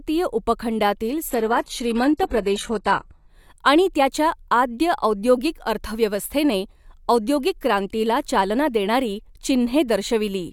उपखंडातील सर्वात श्रीमंत प्रदेश होता आणि त्याच्या आद्य औद्योगिक अर्थव्यवस्थेने औद्योगिक क्रांतीला चालना देणारी चिन्हे दर्शविली.